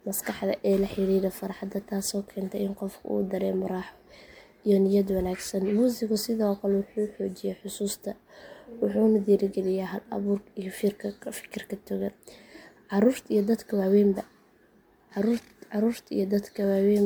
maskaxda ee la xiriira farxadda taasoo keenta in qofka uu dareemo raaxo iyo niyad wanaagsan. Muusigu sidoo kale wuxuu xoojiyaa xusuusta wuxuuna dhiirrigeliyaa hal abuurka iyo fikirka togan. Carruurta iyo dadka waaweynba